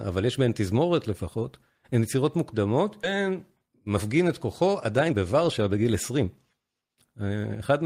אבל יש בהן תזמורת לפחות, הן יצירות מוקדמות שופן מפגין את כוחו עדיין בוורשה בגיל 20. אה, אחד